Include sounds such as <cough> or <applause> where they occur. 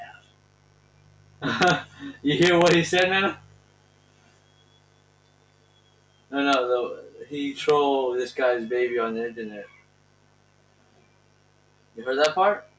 have. <laughs> you hear what he said now? No, no, the, he trolled this guy's baby on the internet. You heard that part?